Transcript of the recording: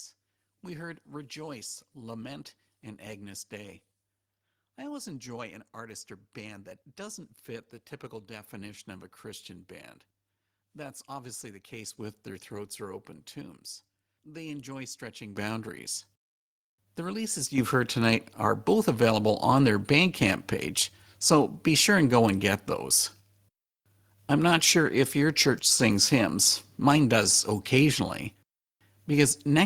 We heard Rejoice, Lament, and Agnus Dei. I always enjoy an artist or band that doesn't fit the typical definition of a Christian band. That's obviously the case with Their Throats Are Open Tombs. They enjoy stretching boundaries. The releases you've heard tonight are both available on their Bandcamp page, so be sure and go and get those. I'm not sure if your church sings hymns. Mine does occasionally. Because next